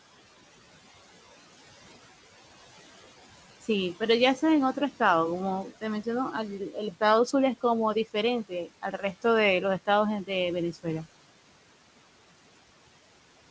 Sí, pero ya eso es en otro estado, como te menciono, al- el estado Zulia es como diferente al resto de los estados en- de Venezuela.